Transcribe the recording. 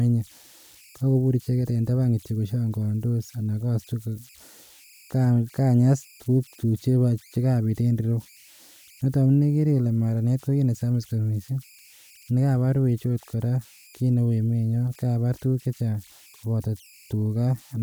menye, kakobur icheket eng taban kityo koshangandos anan kanyas tukuk che kabit en ireu, noto amune kekere kele maranet ko kiit ne samis kot mising, nekabar beechu ot kora ko kiit ne uu emenyon, kabar tukuk che chang koboto tuga